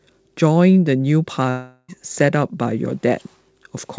join the new party set up by your dad of